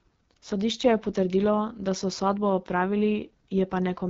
Sodišče je potrdilo, da so sodbo odpravili, je pa ne